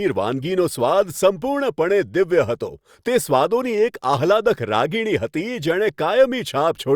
વાનગીનો સ્વાદ સંપૂર્ણપણે દિવ્ય હતો, તે સ્વાદોની એક આહલાદક રાગીણી હતી, જેણે કાયમી છાપ